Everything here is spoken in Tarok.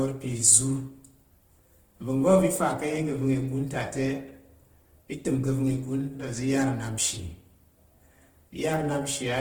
wor pe isur nva̱ng va̱ uzi fa ka̱ yi ka̱ kum ikun ta te i təm ka̱ vəng ikun ta te uzi yar nnap nshi i yar nnap nshi a